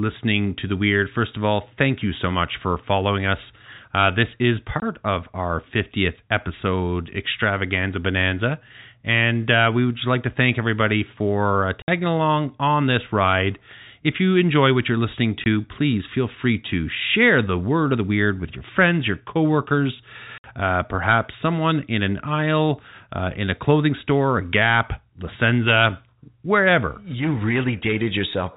listening to The Weird, first of all, thank you so much for following us. Uh, this is part of our 50th episode extravaganza bonanza. And uh, we would just like to thank everybody for uh, tagging along on this ride. If you enjoy what you're listening to, please feel free to share the word of the weird with your friends, your coworkers, uh, perhaps someone in an aisle, uh, in a clothing store, a Gap, La wherever. You really dated yourself